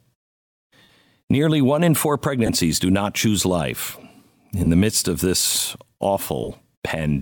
Nearly one in four pregnancies do not choose life. In the midst of this awful